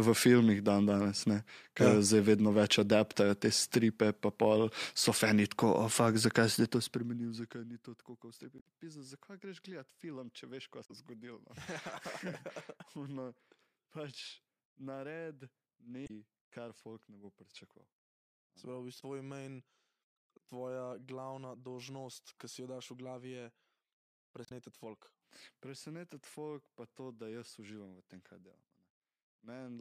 V filmih dan danes, ki ja. zdaj vedno več adaptajo te stripe, pa pol so fani tako, ampak zakaj si to spremenil, zakaj ni to tako, kot v stripih. Pisa, zakaj greš gledati film, če veš, kaj je zgodilo. no, pač nared nekaj, kar folk ne bo pričakoval. Zelo, v bistvu, tvoj main, tvoja glavna dožnost, ki si jo daš v glavi, je presenetiti folk. Presenetiti folk pa to, da jaz uživam v tem, kaj delam. No meni,